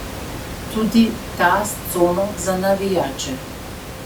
Tudi ta s cono za navijače.